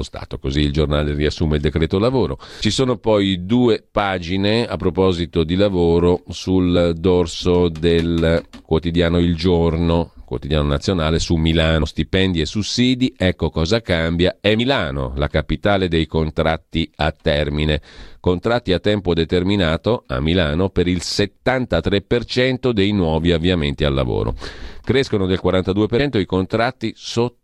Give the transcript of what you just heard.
Stato. Così il giornale riassume il decreto lavoro. Ci sono poi due pagine a proposito di lavoro sul dorso del quotidiano Il Giorno, quotidiano nazionale, su Milano, stipendi e sussidi, ecco cosa cambia, è Milano, la capitale dei contratti a termine, contratti a tempo determinato a Milano per il 73% dei nuovi avviamenti al lavoro. Crescono del 42% i contratti sotto